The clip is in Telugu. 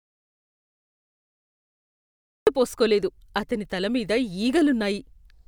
పోస్కోలేదు, అతని తల మీద ఈగలున్నాయి.